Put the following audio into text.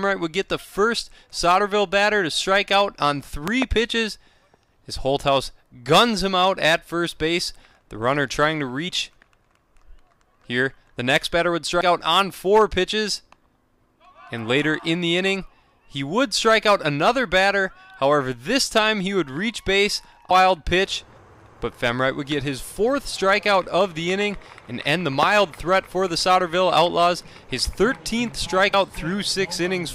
Femrite would get the first Soderville batter to strike out on three pitches. His Holthouse guns him out at first base. The runner trying to reach here. The next batter would strike out on four pitches. And later in the inning, he would strike out another batter. However, this time he would reach base wild pitch. But Femrite would get his fourth strikeout of the inning and end the mild threat for the Soderville Outlaws, his 13th strikeout through six innings